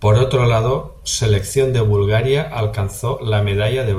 Por otro lado, selección de Bulgaria alcanzó la medalla de